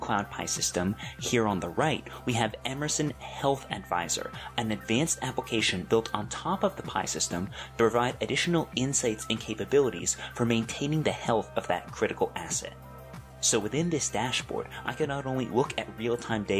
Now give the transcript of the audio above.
Cloud Pi system, here on the right, we have Emerson Health Advisor, an advanced application built on top of the Pi system to provide additional insights and capabilities for maintaining the health of that critical asset. So within this dashboard, I can not only look at real-time